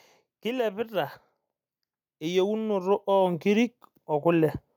kilepita eyeunoto oo nkirik oo kole